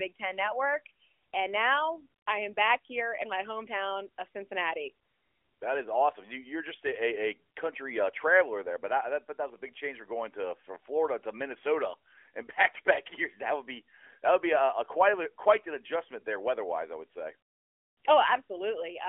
Big Ten Network. And now I am back here in my hometown of Cincinnati. That is awesome. You, are just a, a country uh, traveler there, but I, that, but that was a big change. We're going to from Florida to Minnesota and back to back years. That would be that would be a, a quite quite an adjustment there, weather wise. I would say. Oh, absolutely.